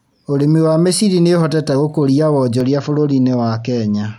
Ũrĩmi wa mĩciri nī ũhotete gũkũria wonjoria bũrũri-inĩ wa Kenya.